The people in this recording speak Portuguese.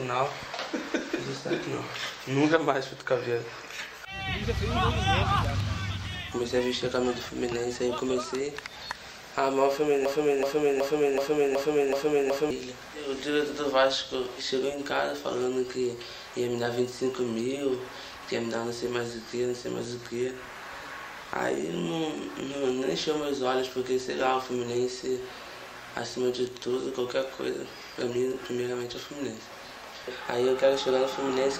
final. deu certo, não. Nunca mais fui do Caveiro. Comecei a vestir a camisa do Fluminense, aí comecei amar o Fluminense família. O diretor do Vasco chegou em casa falando que ia me dar 25 mil, que ia me dar não sei mais o que, não sei mais o que. Aí não, não nem encheu meus olhos, porque sei lá, o Fluminense, acima de tudo, qualquer coisa, pra mim, primeiramente é o Fluminense. Aí eu quero chegar no Fluminense,